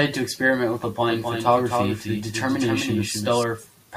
to experiment with applying photography to the determination of stellar